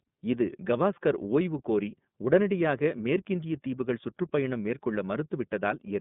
இது, கவாஸ்கர் ஓய்வு கோரி, உடனடியாக மேற்கிந்தியத் தீவுகள் சுற்றுப்பயணம் மேற்கொள்ள மறுத்துவிட்டதால்